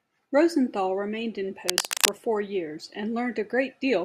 Rosenthal remained in post for four years and learnt a great deal